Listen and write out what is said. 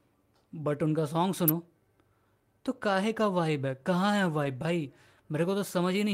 but उनका song सुनो तो काहे का वाइब है कहाँ है वाइब भाई मेरे को तो समझ ही नहीं